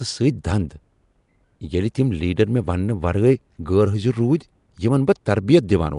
سۭتۍ دند ییٚلہ تم لیڈر مےٚ ونٛنہٕ ورٲے غیر حاضر روٗدۍ یمن بہٕ تربیت دوان